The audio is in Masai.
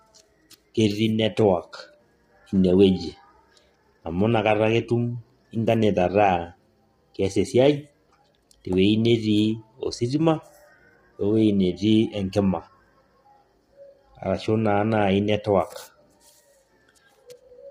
ketii network ine wueji amu nakata ake itum internet ataa kees esiai tewuei netii ositima oo ewuei netii enkima ashu naa naai network